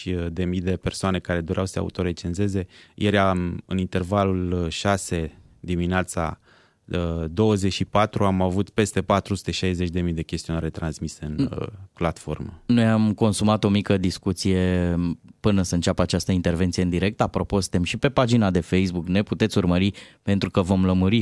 de mii de persoane care doreau să autorecenzeze. Ieri am, în intervalul 6 dimineața 24 am avut peste 460.000 de chestionare transmise în mm. uh, platformă. Noi am consumat o mică discuție până să înceapă această intervenție în direct. Apropo, suntem și pe pagina de Facebook, ne puteți urmări pentru că vom lămuri